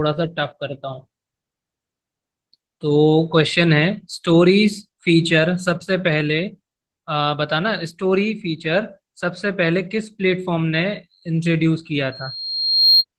थोड़ा सा टफ करता हूँ तो क्वेश्चन है स्टोरीज फीचर सबसे पहले अ, बताना स्टोरी फीचर सबसे पहले किस प्लेटफॉर्म ने इंट्रोड्यूस किया था